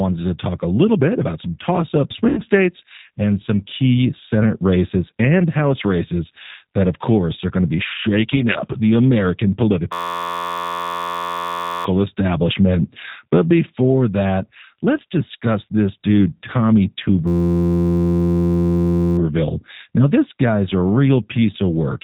wanted to talk a little bit about some toss up swing states and some key Senate races and House races that, of course, are going to be shaking up the American political establishment. But before that, let's discuss this dude, Tommy Tuberville. Now, this guy's a real piece of work.